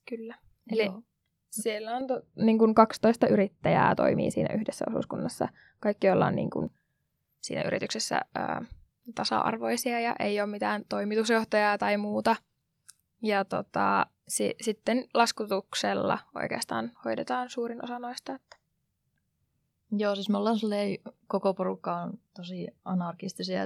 Kyllä. Eli Joo. siellä on to, niin kuin 12 yrittäjää toimii siinä yhdessä osuuskunnassa. Kaikki ollaan niin kuin siinä yrityksessä... Ää, tasa-arvoisia ja ei ole mitään toimitusjohtajaa tai muuta. Ja tota, si- sitten laskutuksella oikeastaan hoidetaan suurin osa noista. Että. Joo, siis me ollaan silleen, koko porukka on tosi anarkistisia,